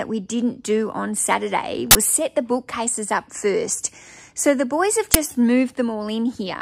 that we didn't do on Saturday was set the bookcases up first. So the boys have just moved them all in here